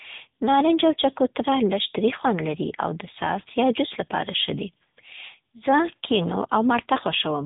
نارنج او چکوتره لږ ترخ خوند لري او د ساس یا جوس لپاره ښه دي. زه کینو او مالټه خوښوم